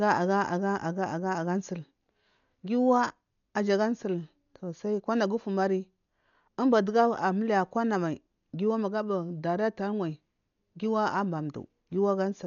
aga aga aga aga agazil giwa naja agazil to sai sakonagu utumari nagu amuliya kwana mai ko magu abu direct arwai giwa abamdu gu abu aga zil